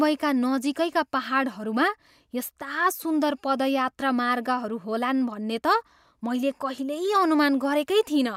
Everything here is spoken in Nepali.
मुम्बईका नजिकैका पाहाडहरूमा यस्ता सुन्दर पदयात्रा मार्गहरू होलान् भन्ने त मैले कहिल्यै अनुमान गरेकै थिइनँ।